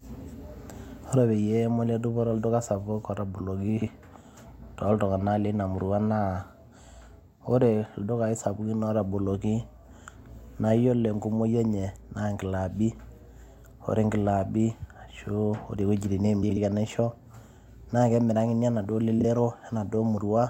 ore peyie moledupoto olduka sapuk otaboloki toltung'anak lina murua naa ore ildukai sapukin otaboloki naa yiolo enkumoki enye naa inklabi ore inklabi ashu ore iwuejitin neemirieki enaisho naa kemirakini enaduo lelero enaduo murua